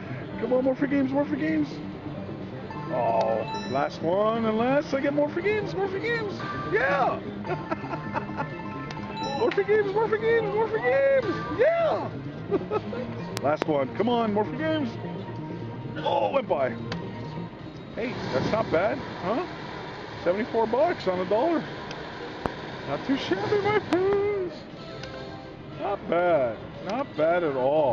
Come on, more free games, more free games. Oh, last one, unless I get more free games, more free games. Yeah! More games, more games, more games! Yeah! Last one. Come on, more free games! Oh, went by. Hey, that's not bad, huh? 74 bucks on a dollar. Not too shabby, my friends. Not bad. Not bad at all.